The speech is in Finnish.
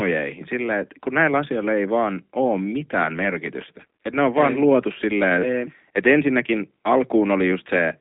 emojeihin silleen, että kun näillä asioilla ei vaan ole mitään merkitystä. Että ne on vaan ei. luotu silleen, että et ensinnäkin alkuun oli just se